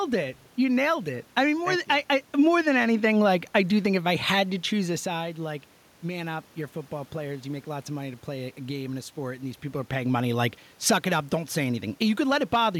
it. You nailed it. I mean, more than, I, I, more than anything, like I do think if I had to choose a side, like man up, you're football players. You make lots of money to play a game and a sport, and these people are paying money. Like, suck it up. Don't say anything. You could let it bother